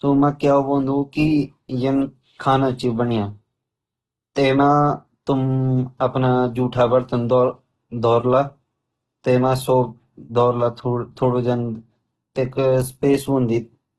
सु म क्या होंद कि यन खाना छ बण्या तै म तुम अपना जूठा बर्तन धरला तै म सोप धरला तै म स्पेस होंद